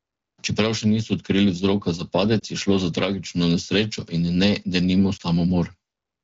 Čeprav še niso odkrili vzroka za padec, je šlo za tragično nesrečo in ne, denimo, samomor.